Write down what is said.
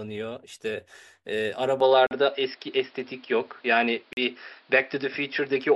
kullanıyor. İşte e, arabalarda eski estetik yok. Yani bir Back to the Future'daki